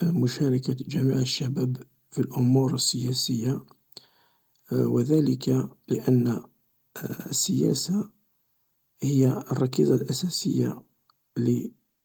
مشاركة جميع الشباب في الامور السياسية و ذلك لأن السياسة هي الركيزة الأساسية